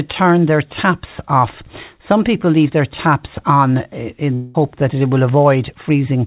turn their taps off? Some people leave their taps on uh, in hope that it will avoid freezing